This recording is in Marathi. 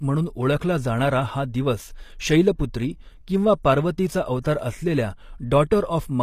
म्हणून ओळखला जाणारा हा दिवस, शैलपुत्री किंवा पार्वतीचा अवतार असलेल्या 'डॉटर ऑफ